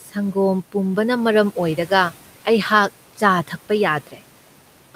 ꯁꯪꯒꯣꯝ ꯄꯨꯝꯕꯅ ꯃꯔꯝ ꯑꯣꯏꯔꯒ ꯑꯩꯍꯥꯛ ꯆꯥ ꯊꯛꯄ ꯌꯥꯗ꯭ꯔꯦ